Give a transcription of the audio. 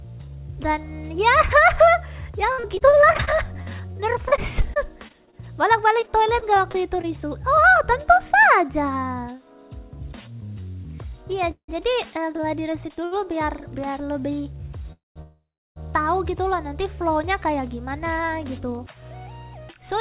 dan ya ya begitulah nervous balik-balik toilet gak waktu itu Risu oh tentu saja. Iya, jadi uh, eh, gladi resik dulu biar biar lebih tahu gitu loh nanti flow-nya kayak gimana gitu. So